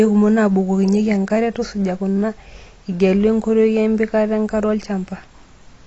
kumok naabukokinyeki enkare. Tusuja kuna igelu enkoitoi empikata enkare olchamba